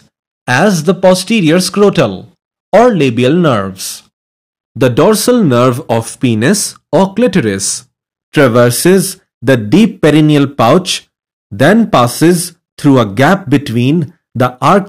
as the posterior scrotal or labial nerves. The dorsal nerve of penis or clitoris traverses the deep perineal pouch, then passes through a gap between the